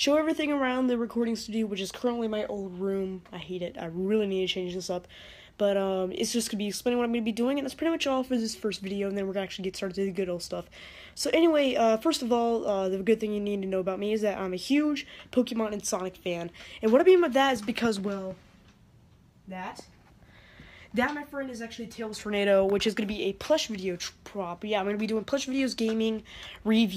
show everything around the recording studio which is currently my old room I hate it I really need to change this up but um, it's just going to be explaining what I'm going to be doing, and that's pretty much all for this first video, and then we're going to actually get started to the good old stuff. So anyway, uh, first of all, uh, the good thing you need to know about me is that I'm a huge Pokemon and Sonic fan. And what I mean by that is because, well, that... That, my friend, is actually Tails Tornado, which is going to be a plush video prop. Yeah, I'm going to be doing plush videos, gaming,